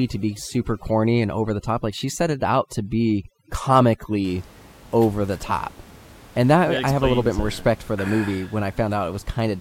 to be super corny and over the top, like she set it out to be comically over the top. And that I have a little bit more respect for the movie when I found out it was kind of